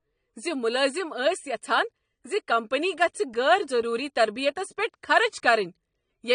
ز ملٲزم ٲسۍ یژھان زِ کمپنی گژھ غٲر ضروٗری تربیتس پیٹھ خرچ کرٕنۍ